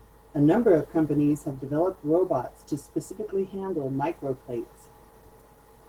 A number of companies have developed robots to specifically handle microplates.